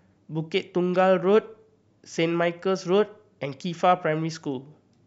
Bukit Tunggal Road Saint Michael's Road and Qifa Primary School